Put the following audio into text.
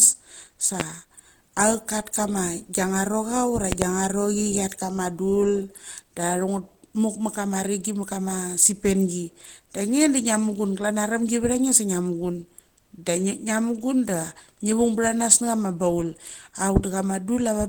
sa ach sa ach kat kama gicha rouchaura gicha rouchi ki at kama dul da tathigat muk mek kama ren gi mek kama sipengi, da nge de inga mugun kian na ramgi vrtha sa ngia mugun. Da ngia ngia mugun da ngi veng banas na kama baul. Auk da kama dul